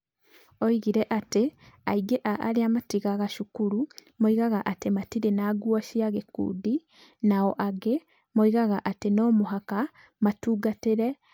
Oigire atĩ aingĩ a arĩa matiganaga cukuru moigaga atĩ matirĩ na nguo cia gĩkundi, nao angĩ moigaga atĩ no mũhaka matungatĩre